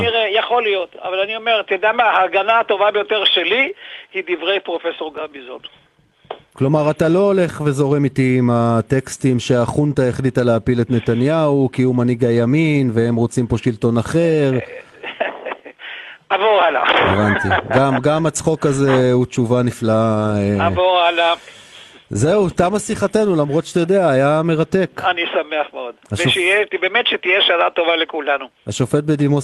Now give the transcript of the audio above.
כנראה, יכול להיות. אבל אני אומר, אתה יודע מה, ההגנה הטובה ביותר שלי היא דברי פרופסור גביזון. כלומר, אתה לא הולך וזורם איתי עם הטקסטים שהחונטה החליטה להפיל את נתניהו כי הוא מנהיג הימין והם רוצים פה שלטון אחר. אה, עבור הלאה. הבנתי. גם, גם הצחוק הזה הוא תשובה נפלאה. אה. עבור הלאה. זהו, תמה שיחתנו, למרות שאתה יודע, היה מרתק. אני שמח מאוד. השופ... ושיהיה, באמת שתהיה שנה טובה לכולנו. השופט בדימוס